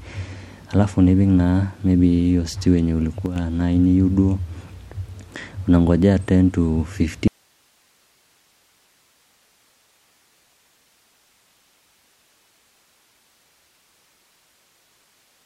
alafu nipik naa ina stew niyieu duo niyanyu ildaikani